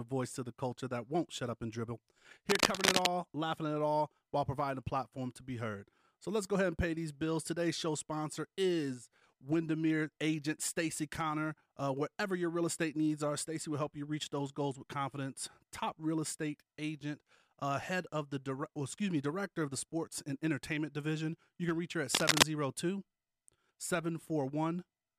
a voice to the culture that won't shut up and dribble. Here, covering it all, laughing at it all, while providing a platform to be heard. So let's go ahead and pay these bills. Today's show sponsor is Windermere agent Stacy Connor. Uh, wherever your real estate needs are, Stacy will help you reach those goals with confidence. Top real estate agent uh, head of the dire- well, excuse me, director of the sports and entertainment division. You can reach her at 702 741